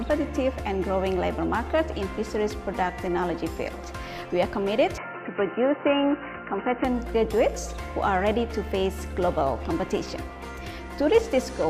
competitive and growing labor market in fisheries product technology field. We are committed to producing competent graduates who are ready to face global competition. To reach this